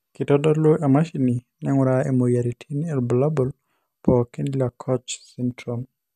keitodolu emashini naing'uraa imoyiaritin ilbulabol pookin le COACH syndrome.